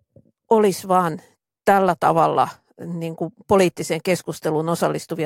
olisi vaan tällä tavalla niin kuin poliittiseen keskusteluun osallistuvia